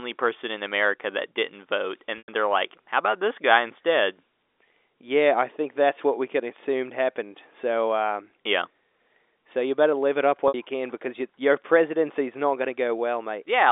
person in America that didn't vote, and then they're like, "How about this guy instead?" Yeah, I think that's what we could assume happened. So um, yeah, so you better live it up while you can because you, your presidency's not going to go well, mate. Yeah,